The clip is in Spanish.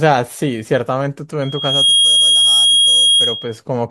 sea, sí, ciertamente tú en tu casa te puedes relajar y todo, pero pues como que